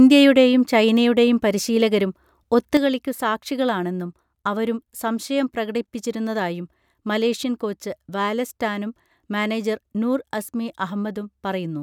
ഇന്ത്യയുടെയും ചൈനയുടെയും പരിശീലകരും ഒത്തുകളിക്കു സാക്ഷികളാണെന്നും അവരും സംശയം പ്രകടിപ്പിച്ചിരുന്നതായും മലേഷ്യൻ കോച്ച് വാലസ് ടാനും മാനേജർ നൂർ അസ്മി അഹ്മ്മദും പറയുന്നു